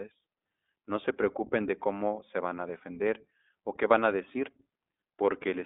no se preocupen de cómo se van a defender o qué van a decir, porque el